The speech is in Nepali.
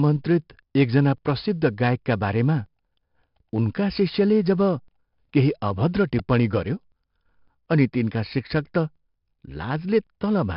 आमन्त्रित एकजना प्रसिद्ध गायकका बारेमा उनका शिष्यले जब केही अभद्र टिप्पणी गऱ्यो अनि तिनका शिक्षक त लाजले तल